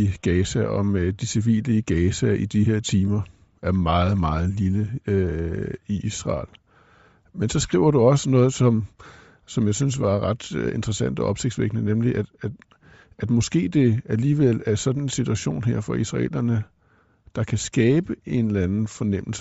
Gaza og med de civile i Gaza i de her timer, er meget, meget lille øh, i Israel. Men så skriver du også noget, som, som jeg synes var ret øh, interessant og opsigtsvækkende, nemlig at, at, at måske det alligevel er sådan en situation her for israelerne, der kan skabe en eller anden fornemmelse